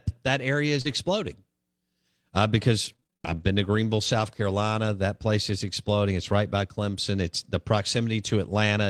that area is exploding uh, because I've been to Greenville, South Carolina. That place is exploding. It's right by Clemson. It's the proximity to Atlanta